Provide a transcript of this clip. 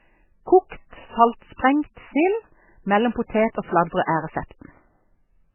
Kokt saltsprengt sild mellom potet og flatbrød er resepten.